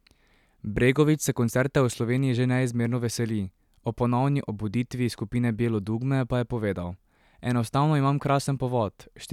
Bregović se koncerta v Sloveniji že neizmerno veseli, o ponovni obuditvi skupine Bijelo Dugme pa je povedal: 'Enostavno imam krasen povod,